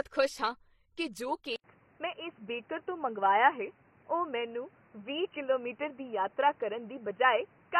ਖੁਸ਼ ਹਾਂ ਕਿ ਜੋ ਕੇਕ ਮੈਂ ਇਸ ਬੇਕਰ ਤੋਂ ਮੰਗਵਾਇਆ ਹੈ, ਉਹ ਮੈਨੂੰ ਵੀਹ ਕਿਲੋਮੀਟਰ ਦੀ ਯਾਤਰਾ ਕਰਨ ਦੀ ਬਜਾਏ